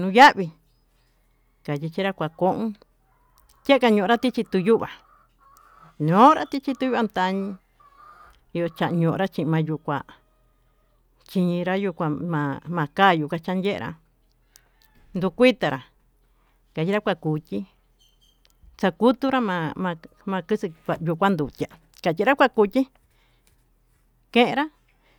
nuu yavii, kachichenra kua kon cheka ñonra tuchi tutuva'a ñonra chitituva andañi yuu chañonra kuchinyuu kuá chinra yuu kuá ma'a ma'a kayuu kachanyenrá nduu kuitará kayenra kua kuchí chakutunra ma'a ma'a makixi yuu kuan ndukía, kachenra kua kuchí kenra